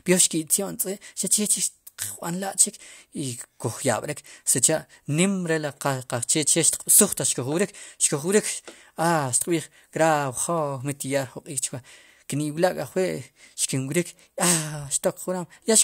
peor si xki'tyo'n tz'i' xaq chechik xtiq b'an la'chik i kuj yab'rik sich'anim re che xtiq b'suj ataq xkuj wrik a xtiq b'iij graica wjoow mi ti yaa ri jun q'iij chwa kini'wla' k'ajwi' xkin wrik aaxtok qrom ya